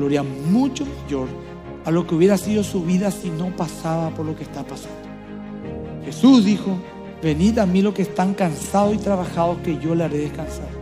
gloria mucho mayor a lo que hubiera sido su vida si no pasaba por lo que está pasando. Jesús dijo, Venid a mí los que están cansados y trabajados, que yo le haré descansar.